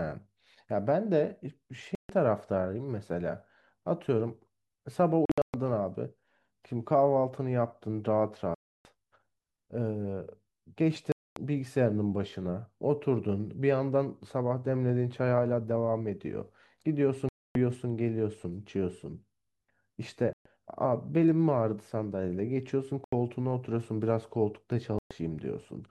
Ya ben de şey taraftarıyım mesela. Atıyorum sabah uyandın abi. Şimdi kahvaltını yaptın rahat rahat. Ee, geçtin bilgisayarının başına. Oturdun. Bir yandan sabah demlediğin çay hala devam ediyor. Gidiyorsun koyuyorsun geliyorsun içiyorsun. İşte "Aa, belim mi ağrıdı sandalyede? Geçiyorsun koltuğuna oturuyorsun biraz koltukta çalışayım diyorsun.